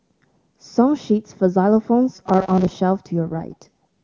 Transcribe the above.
song sheets for xylophones are on the shelf to your right